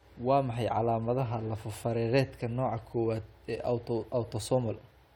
Waa maxay calamadaha iyo calaamadaha lafo-fareereedka nooca kowad-aad ee autosomal autosomal?